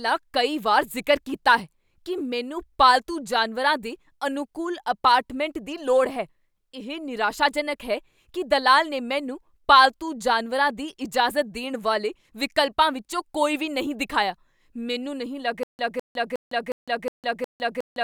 ਕਈ ਵਾਰ ਜ਼ਿਕਰ ਕੀਤਾ ਹੈ ਕੀ ਮੈਨੂੰ ਪਾਲਤੂ ਜਾਨਵਰਾਂ ਦੇ ਅਨੁਕੂਲ ਅਪਾਰਟਮੈਂਟ ਦੀ ਲੋੜ ਹੈ। ਇਹ ਨਿਰਾਸ਼ਾਜਨਕ ਹੈ ਕੀ ਦਲਾਲ ਨੇ ਮੈਨੂੰ ਪਾਲਤੂ ਜਾਨਵਰਾਂ ਦੀ ਇਜਾਜ਼ਤ ਦੇਣ ਵਾਲੇ ਵਿਕਲਪਾਂ ਵਿੱਚੋਂ ਕੋਈ ਵੀ ਨਹੀਂ ਦਿਖਾਇਆ। ਮੈਨੂੰ ਨਹੀਂ ਲੱਗ